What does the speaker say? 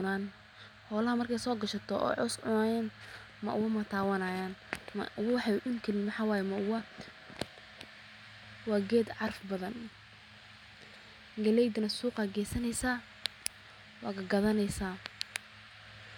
cunan, xoolaha marka soo gashato oo cows cunayin mauawa matabanayiin mauwa waxay ucuni karin maxa way mauwa waa ged caraf badan, galleyda suqa geesaneysa waa gagadaneysa